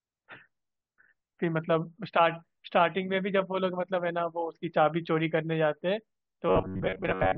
फिर मतलब start starting में भी जब वो लोग मतलब है ना वो उसकी चाबी चोरी करने जाते हैं तो अपनी बे- बिना मैग्नेट